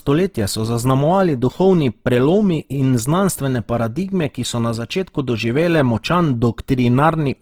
stoletje so zaznamovali duhovni prelomi in znanstvene paradigme, ki so na začetku doživele močan doktrinarni